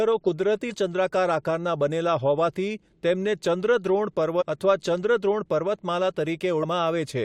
કુદરતી અર્ધચંદ્રાકાર આકારના બનેલા હોવાથી તેમને ચંદ્રદ્રોણ પર્વત અથવા ચંદ્રદ્રોણ પર્વતમાલા તરીકે ઓળખવામાં આવે છે.